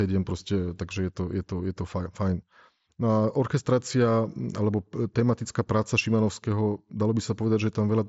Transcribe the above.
7, proste, takže je to, je to, je to fajn. No a orchestrácia alebo e, tematická práca Šimanovského, dalo by sa povedať, že je tam veľa